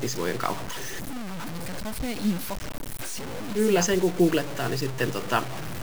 nettisivujen kautta. Joo, eli trofeeinfo sivun itse. Kyllä, sen kun googlettaa, niin sitten tota,